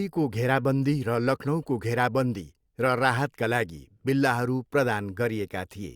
घेराबन्दी र लखनऊको घेराबन्दी र राहतका लागि बिल्लाहरू प्रदान गरिएका थिए।